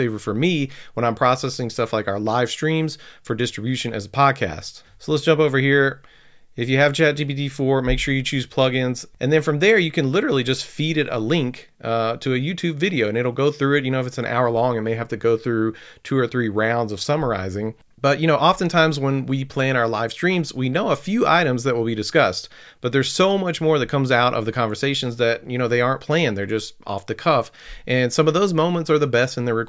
saver for me when I'm processing stuff like our live streams for distribution as a podcast. So let's jump over here. If you have ChatGPT 4, make sure you choose plugins. And then from there, you can literally just feed it a link uh, to a YouTube video and it'll go through it. You know, if it's an hour long, it may have to go through two or three rounds of summarizing. But you know, oftentimes when we plan our live streams, we know a few items that will be discussed, but there's so much more that comes out of the conversations that, you know, they aren't planned, they're just off the cuff. And some of those moments are the best in the